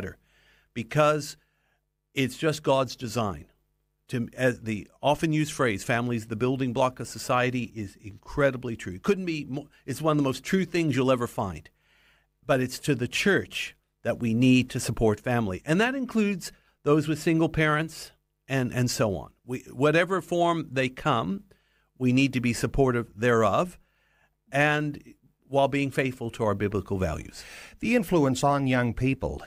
because it's just God's design. To, as the often used phrase, "families the building block of society," is incredibly true. It couldn't be. More, it's one of the most true things you'll ever find. But it's to the church that we need to support family, and that includes those with single parents, and, and so on. We, whatever form they come, we need to be supportive thereof and while being faithful to our biblical values. The influence on young people